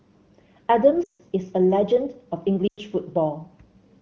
Adams is a legend of English football